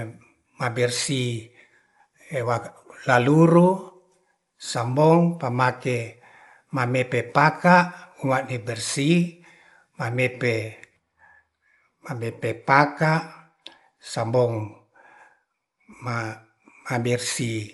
mabersih laluru sambong pamake mamepe paka wane bersih pamepe paka sambong ma mabersih